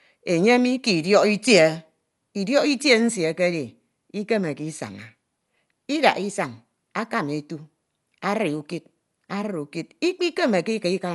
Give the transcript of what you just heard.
enye mi ke idiọk itie. idiọk itie nsie ekedi ikaneke isoña idaha isañ, akama etie adri ukid, adri ukid, ikpikemeke ika ikanam